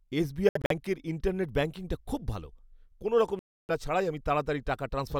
SBI ব্যাঙ্কের internet ব্যাঙ্কিংটা খুব ভাল। কোনোরকম ছাড়াই আমি তাড়াতাড়ি টাকা ট্রান্সফার